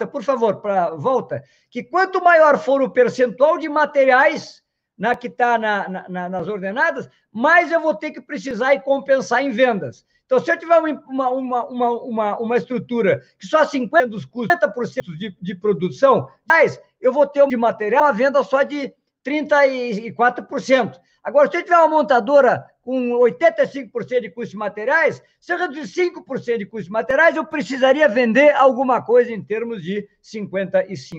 por favor, para volta, que quanto maior for o percentual de materiais na, que está na, na, nas ordenadas, mais eu vou ter que precisar e compensar em vendas. Então, se eu tiver uma, uma, uma, uma, uma estrutura que só 50% dos custos de, de produção de materiais, eu vou ter uma venda só de 34%. Agora, se eu tiver uma montadora com 85% de custos de materiais, se eu reduzir 5% de custos de materiais, eu precisaria vender alguma coisa em termos de 55%.